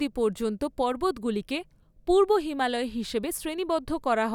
পর্যন্ত পর্বতগুলিকে পূর্ব হিমালয় হিসেবে শ্রেণীবদ্ধ করা